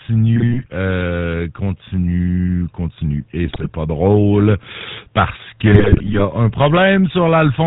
continue, continue, continue et c'est pas drôle parce que y a un problème sur l'Alphonse